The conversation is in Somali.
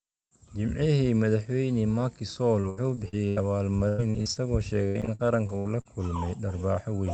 Jimcihii, Madaxweyne Macky Sall wuxuu bixiyay abaal-marin, isagoo sheegay in qaranka uu la kulmay "dharbaaxo weyn".